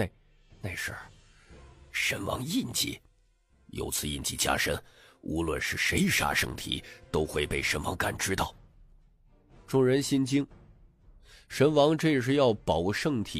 内。那是神王印记，由此印记加深，无论是谁杀圣体，都会被神王感知到。众人心惊，神王这是要保圣体